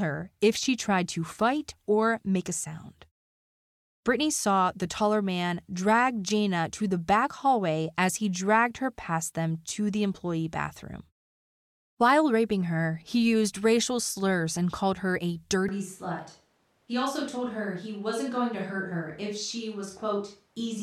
her if she tried to fight or make a sound. Brittany saw the taller man drag Jayna to the back hallway as he dragged her past them to the employee bathroom. While raping her, he used racial slurs and called her a dirty slut. He also told her he wasn't going to hurt her if she was, quote, easy